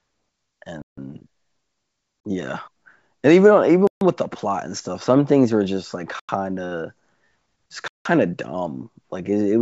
And yeah, and even on, even with the plot and stuff, some things were just like kind of It's kind of dumb. Like it, it